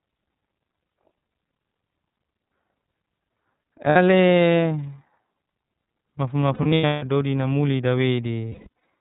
mafun mafunia dodi namuli daweidi